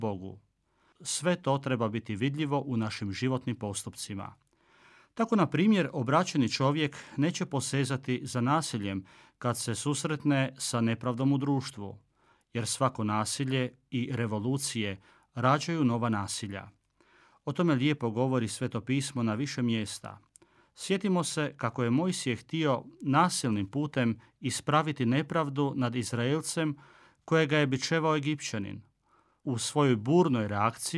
Bogu. Sve to treba biti vidljivo u našim životnim postupcima. Tako, na primjer, obraćeni čovjek neće posezati za nasiljem kad se susretne sa nepravdom u društvu, jer svako nasilje i revolucije rađaju nova nasilja. O tome lijepo govori sveto pismo na više mjesta. Sjetimo se kako je Mojsije htio nasilnim putem ispraviti nepravdu nad Izraelcem kojega je bičevao Egipćanin. U svojoj burnoj reakciji